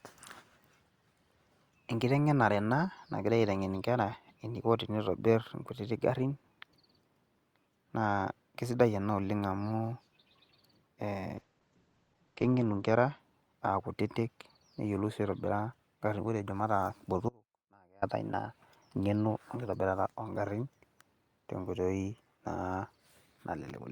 enkiteng'enare ena nagirae aitengen inkera eneiko teneitobir ingarin, naa kisidai ena oleng amu keng'enu nkera, aakutitik, neyiolou ninye aitobira ngarin, ore ejo mataa botorok, keeta ina ngeno enkitobirata oogarin tenkoitoi naa nalelek